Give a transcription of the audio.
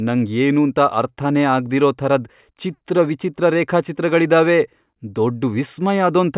ನಂಗ್ ಏನೂಂತ ಅರ್ಥನೇ ಆಗ್ದಿರೋ ಥರದ್ ಚಿತ್ರವಿಚಿತ್ರ ರೇಖಾಚಿತ್ರಗಳಿದಾವೆ, ದೊಡ್ಡ್ ವಿಸ್ಮಯ ಅದೊಂಥರ!